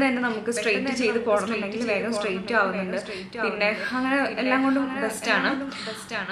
പെട്ടെന്ന് തന്നെ നമുക്ക് സ്ട്രെയിറ്റ് ചെയ്ത് പോകണമെന്നുണ്ടെങ്കിൽ വേഗം സ്ട്രെയിറ്റ് ആവുന്നുണ്ട് പിന്നെ അങ്ങനെ എല്ലാം കൊണ്ടും ബെസ്റ്റാണ്